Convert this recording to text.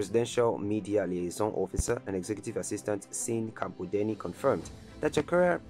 Presidential Media Liaison Officer and Executive Assistant Sean Kampondeni confirmed that Chakwera